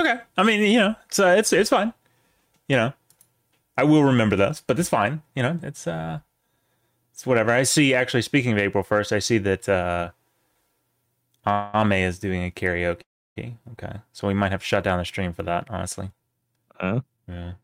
okay. I mean, you know, it's uh, it's it's fine. You know, I will remember this, but it's fine. You know, it's uh, it's whatever. I see. Actually, speaking of April first, I see that uh, Ame is doing a karaoke. Okay, so we might have shut down the stream for that. Honestly. Huh? Yeah.